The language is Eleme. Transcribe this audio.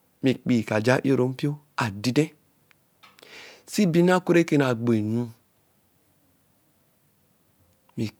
mɛ ekpii ka ja i-o-ro mpio. adi-de sibina oku rɛ na’a gbo enu, mɛ